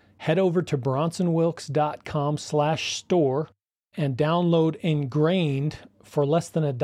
Head over to bronsonwilkscom slash store and download Ingrained for less than a